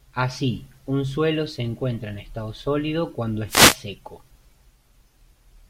Así, un suelo se encuentra en estado sólido cuando está seco.